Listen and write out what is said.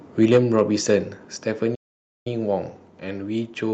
William Robinson Stephanie Wong and Wee Cho